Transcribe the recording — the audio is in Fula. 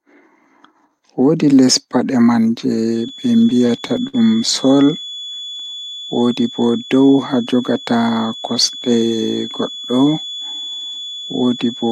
hoore ɗum tawa keɓe ngam njamaaji hoore nguuɗo. Njamaaji koɗɗo, ndi njamaaji rewɓe njiddaade haɓɓude ngal. Ko middo